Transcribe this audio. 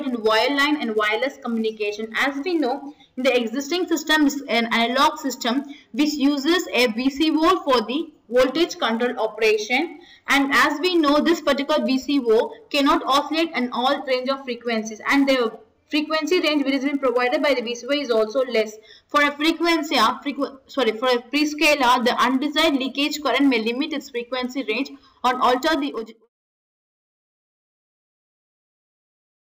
in wireline and wireless communication. As we know, the existing system is an analog system which uses a VCO for the voltage control operation and as we know this particular VCO cannot oscillate in all range of frequencies and the frequency range which has been provided by the VCO is also less. For a frequency, uh, frequ sorry, for a prescaler, uh, the undesired leakage current may limit its frequency range or alter the original state of the floating nodes to have a malfunction